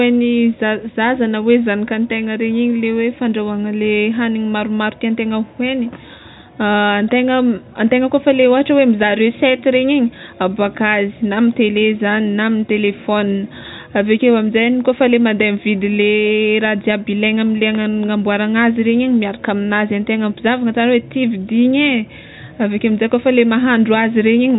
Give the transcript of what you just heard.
haign'ny za- zaza na hoe zagnakantegna regny igny le hoe fandrahoagna le hagniny maromaro tiantegna ho haigny antegna antegna koa fa le ôhatra hoe mizaha resety regny igny aboaka azy na amy tele na amy telephone aveke amizegny kôfa le mande mividy le raha jiaby ilaigna amle agnamboarana azy regny igny miaraka aminazy antegna ampizahavana tsara hoe ity vidigny e, aveke aminjay kôfa le mahandro azy regny igny